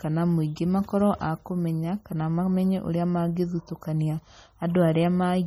kana mũingĩ, makorwo a kũmenya, kana mamenye ũrĩa mangĩthutũkania andũ arĩa maraingĩra